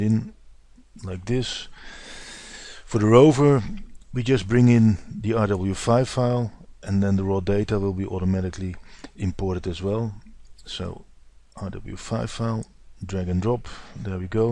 in like this. For the rover, we just bring in the RW5 file and then the raw data will be automatically imported as well. So RW5 file, drag and drop, there we go.